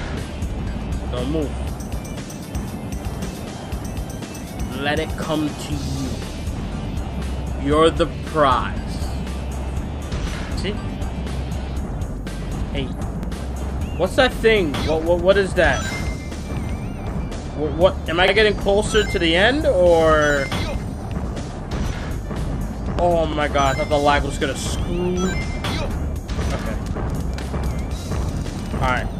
Don't move. Let it come to you. You're the prize see? Hey. What's that thing? What, what, what is that? What, what, am I getting closer to the end, or... Oh my god, I thought the lag was gonna screw... Okay. Alright.